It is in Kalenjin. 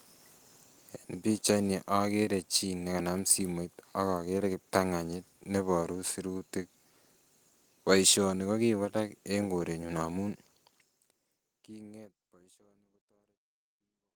Pichaini okere chii nekanam simoit okokere kiptong'onyit neboru surutik, boishoni ko kiwalak en korenyun amun king'et boishoni kotoret biik